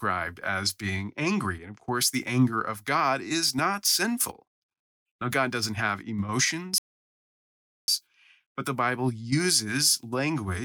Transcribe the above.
described as being angry. And of course, the anger of God is not sinful. Now, God doesn't have emotions does, but the Bible uses language